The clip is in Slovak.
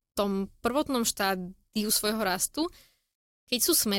tom prvotnom štádiu svojho rastu, keď sú